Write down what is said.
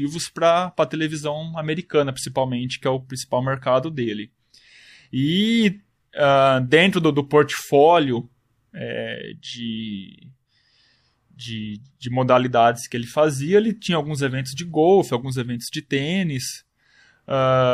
para a televisão americana, principalmente, que é o principal mercado dele. E uh, dentro do, do portfólio é, de, de, de modalidades que ele fazia, ele tinha alguns eventos de golfe, alguns eventos de tênis.